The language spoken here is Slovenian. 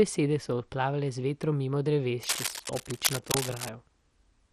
besede so odplavale z vetrom mimo dreves, čez opečnato ograjo.